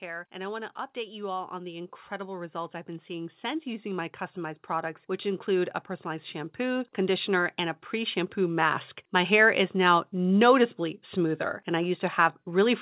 care, and I want to update you all on the incredible results I've been seeing since using my customized products, which include a personalized shampoo, conditioner, and a pre shampoo mask. My hair is now noticeably smoother, and I used to have really